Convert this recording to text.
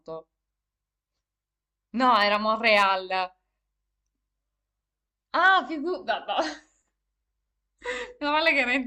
No, era Montreal. Ah, figu... No, no. Meno male che era